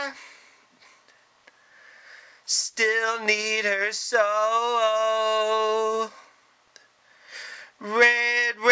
still need her so. Red,